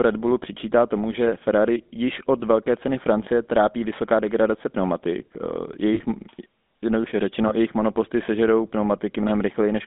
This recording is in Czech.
Red Bullu přičítá tomu, že Ferrari již od velké ceny Francie trápí vysoká degradace pneumatik. Eh, jejich, jednoduše řečeno, jejich monoposty sežerou pneumatiky mnohem rychleji než